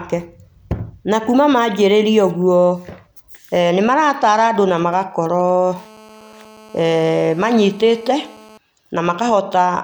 na kũma majĩrĩria ũgũo eeh nĩmaratara andũ magakorwo eeh manyitate na makahota